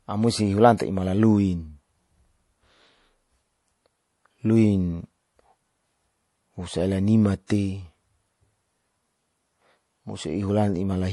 amusi hulan imala luin, luin usala nima te musu, ihulan imala